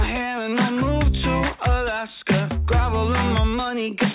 hair and I'll move to Alaska Grab all of my money,